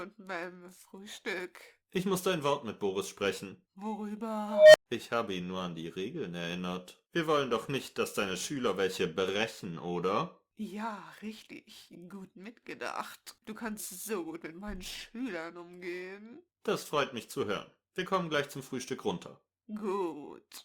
unten beim Frühstück? Ich musste ein Wort mit Boris sprechen. Worüber? Ich habe ihn nur an die Regeln erinnert. Wir wollen doch nicht, dass deine Schüler welche brechen, oder? Ja, richtig. Gut mitgedacht. Du kannst so gut mit meinen Schülern umgehen. Das freut mich zu hören. Wir kommen gleich zum Frühstück runter. Gut.